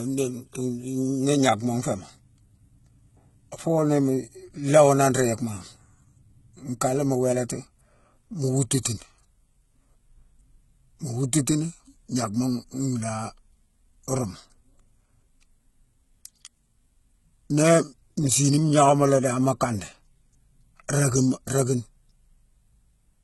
ni- ni- gnackma nféé mo, fo ni-mi lawonone réégma. Nka la mu wélati, mu wututini. Mu wututini, gnackma nlhaa ruumu. Nii, nsiine ni ngnawema la dan mu kandi, rackima-rackine.